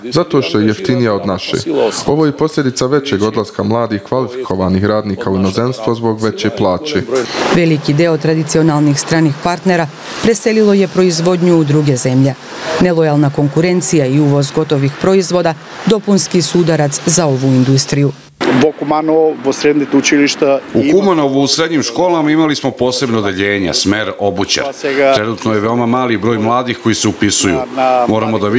zato što je jeftinija od naše. Ovo je posljedica većeg odlaska mladih kvalifikovanih radnika u inozemstvo zbog veće plaće. Veliki deo tradicionalnih stranih partnera preselilo je proizvodnju u druge zemlje. Nelojalna konkurencija i uvoz gotovih proizvoda dopunski sudarac za ovu industriju. Vokumanovo srednjete učilišta. U Kumanovu u srednjim školama imali smo posebno deljenja, smer obućar. Trenutno je veoma mali broj mladih koji se upisuju. Moramo da